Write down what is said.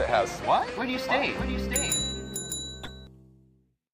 it has. What? Where do you stay?